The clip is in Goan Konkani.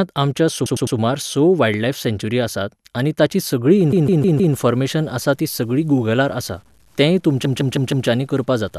आमच्या सुमार स वायल्डलायफ सँक्चुयरी आसात आनी ताची सगळी इन्फॉर्मेशन आसा ती सगळी गुगलार आसा, तेंय तुमच्यानी करपा जाता